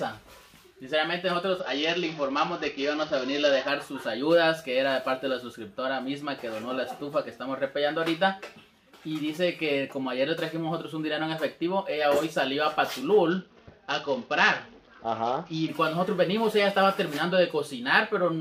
Sinceramente nosotros ayer le informamos de que íbamos a venirle a dejar sus ayudas, que era de parte de la suscriptora misma que donó la estufa que estamos repellando ahorita. Y dice que como ayer le trajimos nosotros un dinero en efectivo, ella hoy salió a Patulul a comprar. Ajá. Y cuando nosotros venimos ella estaba terminando de cocinar, pero